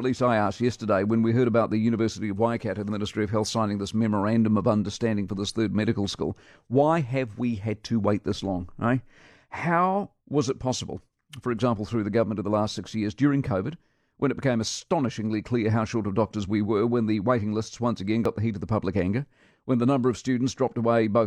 at least I asked yesterday when we heard about the University of Waikato and the Ministry of Health signing this memorandum of understanding for this third medical school, why have we had to wait this long? Eh? How was it possible, for example, through the government of the last six years during COVID, when it became astonishingly clear how short of doctors we were, when the waiting lists once again got the heat of the public anger, when the number of students dropped away both